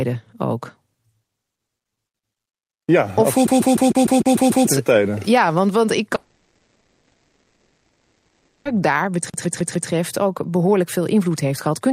ook. Ja, of voelde betere tijden. Ja, want, want ik kan werk daar betreft ook behoorlijk veel invloed heeft gehad. Kunt